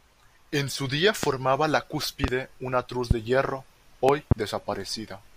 En su día formaba la cúspide una cruz de hierro hoy desaparecida.